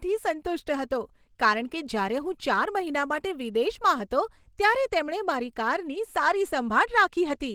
સંતુષ્ટ હતો કારણ કે જ્યારે હું ચાર મહિના માટે વિદેશમાં હતો ત્યારે તેમણે મારી કારની સારી સંભાળ રાખી હતી.